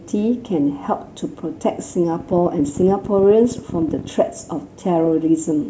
can help to protect Singapore and Singaporeans from the threat of terrorism